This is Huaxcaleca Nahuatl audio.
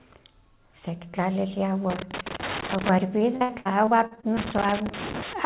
sekitlalilia agua hervida, tla agua noso